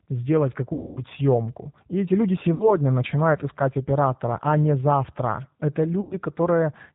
сделать какую-нибудь съемку. И эти люди сегодня начинают искать оператора, а не завтра. Это люди, которые